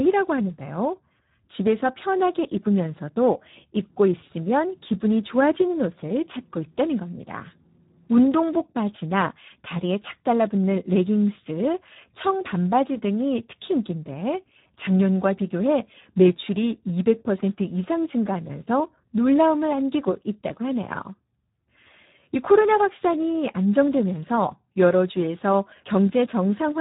하의라고 하는데요. 집에서 편하게 입으면서도 입고 있으면 기분이 좋아지는 옷을 찾고 있다는 겁니다. 운동복 바지나 다리에 착 달라붙는 레깅스, 청반바지 등이 특히 인기인데 작년과 비교해 매출이 200% 이상 증가하면서 놀라움을 안기고 있다고 하네요. 이 코로나 확산이 안정되면서 여러 주에서 경제 정상화